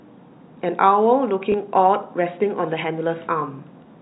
an owl looking awed resting on the handler's arm